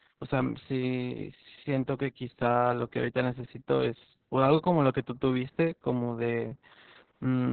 O sea, m- sí siento que quizá lo que ahorita necesito es o algo como lo que tú tuviste, como de mm,